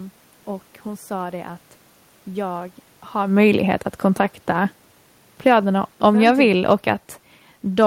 och hon sa det att jag har möjlighet att kontakta plejaderna om jag vill och att